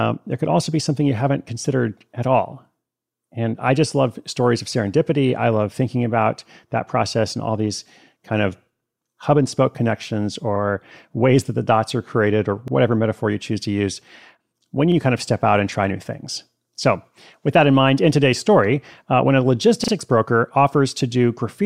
um, there could also be something you haven't considered at all. And I just love stories of serendipity. I love thinking about that process and all these kind of hub and spoke connections or ways that the dots are created or whatever metaphor you choose to use when you kind of step out and try new things. So, with that in mind, in today's story, uh, when a logistics broker offers to do graffiti